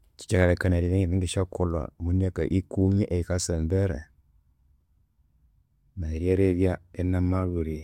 Kyekyangaleka neribya ingindisyakolha omomwaka ikumi eyikasa embere, nayi ryeribya inamabiritsuka